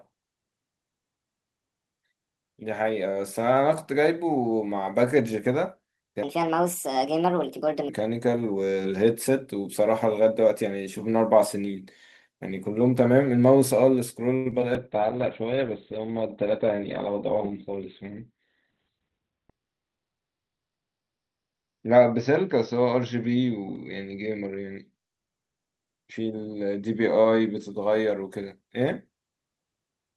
دي حقيقة بس أنا كنت جايبه مع باكج كده كان فيها الماوس آه، جيمر والكيبورد ميكانيكال والهيدسيت وبصراحة لغاية دلوقتي يعني شوف من أربع سنين يعني كلهم تمام الماوس اه السكرول بدأت تعلق شوية بس هما التلاتة يعني على وضعهم خالص فاهم لا بسلك بس هو ار جي بي ويعني جيمر يعني في الدي بي اي بتتغير وكده ايه